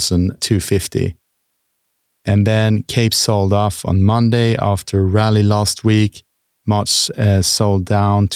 29,250. And then Cape sold off on Monday after a rally last week. March uh, sold down to